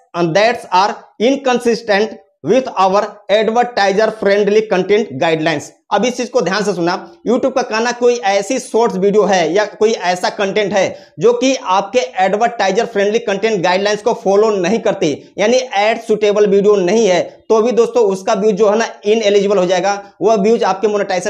that's are inconsistent with our advertiser friendly content guidelines अब इस चीज को ध्यान से सुना YouTube का कहना कोई ऐसी शॉर्ट्स वीडियो है या कोई ऐसा कंटेंट है जो कि आपके एडवर्टाइजर फ्रेंडली कंटेंट गाइडलाइंस को फॉलो नहीं करती यानी एड सुटेबल वीडियो नहीं है तो भी दोस्तों उसका व्यूज जो है ना इन एलिजिबल हो जाएगा वह व्यूज आपके मोनेटाइजेशन